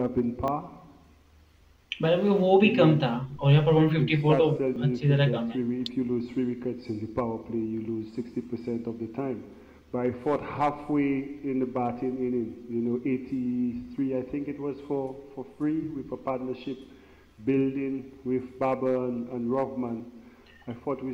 have been par. मतलब वो भी कम था और यहाँ पर 154 तो अच्छी तरह कम है if you lose three wickets in the power play you lose 60% of the time but I fought halfway in the batting inning you know 83 I think it was for for free with a partnership building with Baba and, and Rockman I fought